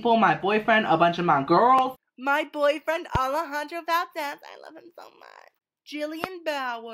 my boyfriend, a bunch of my girls. My boyfriend, Alejandro Valdes. I love him so much. Gillian Bower.